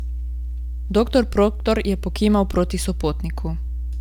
Doktor Proktor je pokimal proti sopotniku.